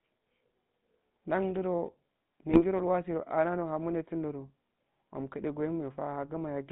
ndadudo ningiro iwasi doh andda nohamune sunddo umkudu gweyengumi faguma